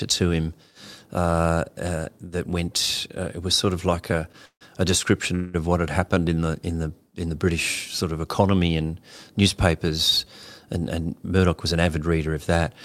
to him. Uh, uh, that went. Uh, it was sort of like a, a description of what had happened in the in the in the British sort of economy and newspapers and, and Murdoch was an avid reader of that.